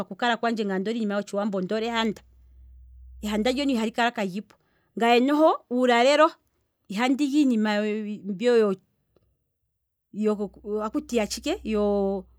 paku kala kwandje onddole iinima yotshiwambo, ondoole ehanda, ehanda ndono ihali kala kalipo, ngaye noho uulalelo ihandi li iinima mbyono yoko, akuti yatshike, yooo